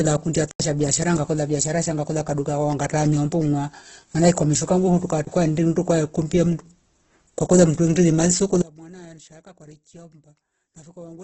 kundia tasha sha biashara ngakola biashara shanga kula kadoka wangatamio mbunga maanae kuami shwae kangu huto katukwae indi mndu kwaya kumbia mndu, kwa kola mndu ndili maiso kola